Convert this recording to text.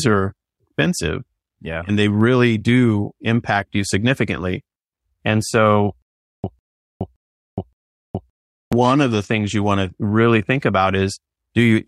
are expensive. Yeah. And they really do impact you significantly. And so one of the things you want to really think about is do you